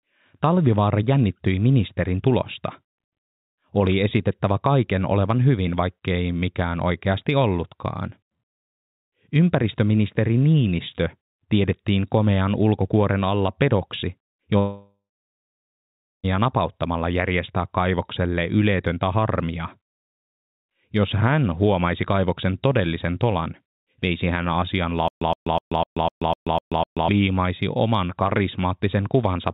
Talvivaara jännittyi ministerin tulosta. Oli esitettävä kaiken olevan hyvin, vaikkei mikään oikeasti ollutkaan. Ympäristöministeri Niinistö tiedettiin komean ulkokuoren alla pedoksi, sormia napauttamalla järjestää kaivokselle yletöntä harmia. Jos hän huomaisi kaivoksen todellisen tolan, Veisi niin hän asian liimaisi oman karismaattisen kuvansa